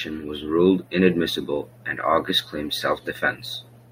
was ruled inadmissible and August claimed self-defense.